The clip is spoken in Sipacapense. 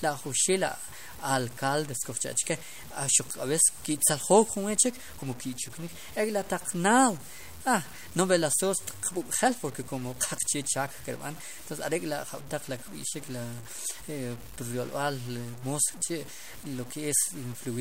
la ajowxeel ri alkalde kujcha'chke k'b'ees ki'tzaljook jun weet chik kum ki' chuknik o taq naad o no'j b'alasoor xtiq b'ukjeel kum qaqchee chaak kirb'an entonces are'k'la jab'taq kb'i'xik apir yolb'al moos k'chi' lo ke es influencia